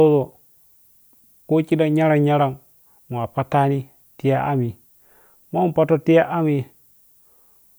soʒoh kho khidam yaram-yaram muwa patanim tiya am ue ma mu tiya am ye